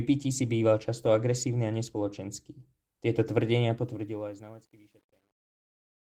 vypití si býval často agresívny a nespoločenský. Tieto tvrdenia potvrdilo aj znalecké vyšetrenie.